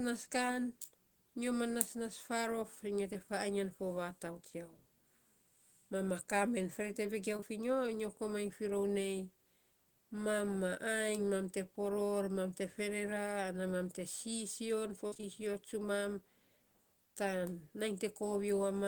nasnas kan, nyo ma nasnas faarof nyo tefafainy fo vatau tsiau, mam ma kaa men, faarei te vegiau fi nyo. Nyo koman firou nei, mam ma ainy, mam te poroo, mam te ferera, ana mam te sisio fo sisio tsumam. Tan nainy te kovio a